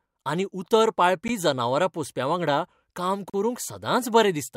आनी उतर पाळपी जनावरां पोसप्यांवांगडा काम करूंक सदांच बरें दिसता.